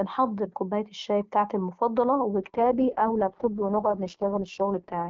فانحضر كوباية الشاي المفضلة وكتابي او لاب توبي ونقعد نشتغل الشغل ابتاعاي.